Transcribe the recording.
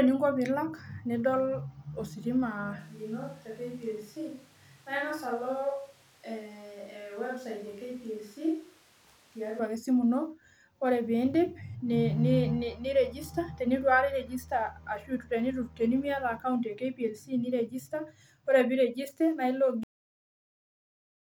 eninko pilak nidol ositima lino te kplc naingasa alo ewebsite e kplc nidumu ake esimu ino ore pidip ni register naijing